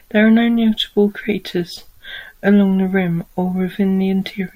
There are no notable craters along the rim or within the interior.